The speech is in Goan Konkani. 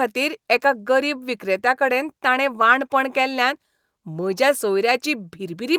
एका गरीब विक्रेत्याकडेन ताणें वांणपण केल्ल्यान म्हज्या सोयऱ्याची भिरभिरी